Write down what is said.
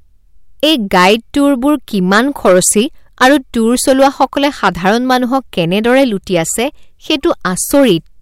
এই গাইড ট্যুৰবোৰ কিমান খৰচী আৰু ট্যুৰ চলোৱাসকলে সাধাৰণ মানুহক কেনেদৰে লুটি আছে সেইটো আচৰিত।